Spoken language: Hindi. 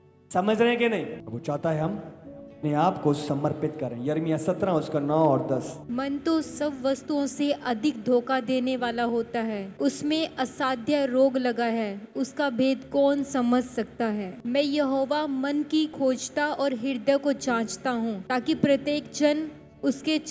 समझ रहे हैं कि नहीं वो चाहता है हम अपने आप को समर्पित करें यर्मिया सत्रह उसका नौ और दस मन तो सब वस्तुओं से अधिक धोखा देने वाला होता है उसमें असाध्य रोग लगा है उसका भेद कौन समझ सकता है मैं यहोवा मन की खोजता और हृदय को जांचता हूँ ताकि प्रत्येक जन उसके